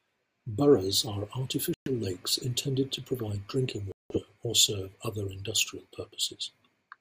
Boroughs are artificial lakes intended to provide drinking or serve other industrial purposes.